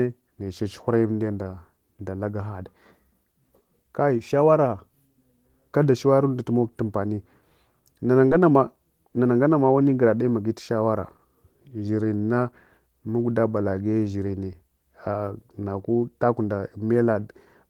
neche tsuhuratami nɗa lagaha kai shawara kada shawanenda tumok ampani nana nganana wani gurade magi shawara shirinna mugda balagye zshieme nagu tagu nddamela